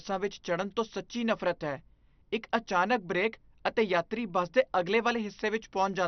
ਬੱਸਾਂ ਵਿੱਚ ਚਡ਼੍ਹਨ ਤੋਂ ਸੱਚੀ ਨਫ਼ਰਤ ਹੈ ਇੱਕ ਅਚਾਨਕ ਬ੍ਰੇਕ ਅਤੇ ਯਾਤਰੀ ਬੱਸ ਦੇ ਅਗਲੇ ਵਾਲੇ ਹਿੱਸੇ ਵਿੱਚ ਪਹੁੰਚ